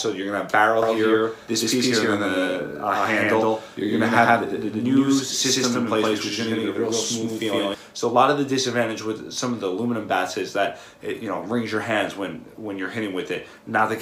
so you're gonna have barrel here, this piece here, and then the handle. You're gonna have the, the news system in place, which is gonna give it a real smooth feeling. So a lot of the disadvantage with some of the aluminum bats is that it, you know, rings your hands when, when you're hitting with it. Not the